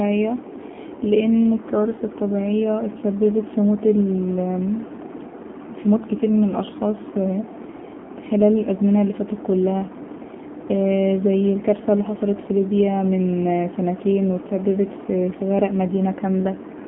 الطبيعية لأن الكوارث الطبيعية اتسببت في موت كتير من الأشخاص خلال الازمنة اللي فاتت كلها زي الكارثة اللي حصلت في ليبيا من سنتين واتسببت ف- في غرق مدينة كاملة